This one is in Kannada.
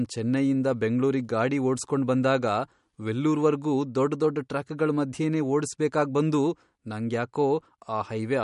ಚೆನ್ನೈಯಿಂದ ಬೆಂಗ್ಳೂರಿಗ್ ಗಾಡಿ ಓಡ್ಸ್ಕೊಂಡ್ ಬಂದಾಗ ವೆಲ್ಲೂರ್ವರ್ಗೂ ದೊಡ್ ದೊಡ್ ಟ್ರಕ್ಗಳ್ ಮಧ್ಯೆನೇ ಓಡ್ಸ್ಬೇಕಾಗ್ಬಂದು ನಂಗ್ಯಾಕೋ ಆ ಹೈವೇ